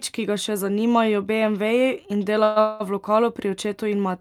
ki ga še zanimajo beemveji in dela v lokalu pri očetu in